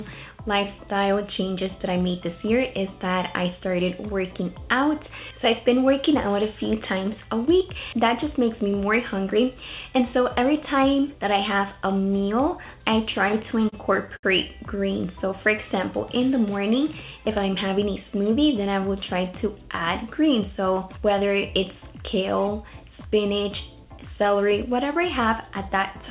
lifestyle changes that I made this year is that I started working out. So I've been working out a few times a week. That just makes me more hungry. And so every time that I have a meal, I try to incorporate greens. So for example, in the morning, if I'm having a smoothie, then I will try to add greens. So whether it's kale, spinach, celery, whatever I have at that